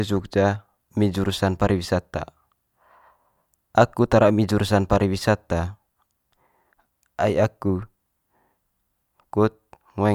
jogja emi jurursan pariwisata. Aku tara emi jurusan pariwisata ai aku kut ngoeng